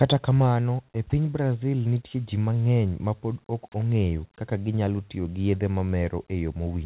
Kata kamano, e piniy Brazil, niitie ji manig'eniy ma pod ok onig'eyo kaka giniyalo tiyo gi yedhe mamero e yo